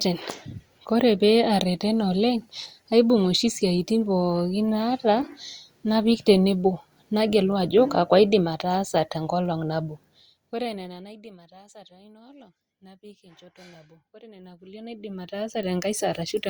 ore pee aretena oleng, aibung oshi isiaitin pookin naata napik tenebo, nagelu ajo kakwa aidim ataasa tenkolong nabo, ore nena naidim atasa teina olong, napik enchoto nabo, ore nena kulie naidim ataasa tenkai saa ashu